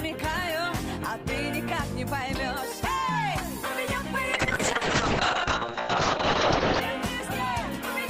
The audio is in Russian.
намекаю, а ты никак не поймешь. Эй, у меня появился другой. Все вместе. У меня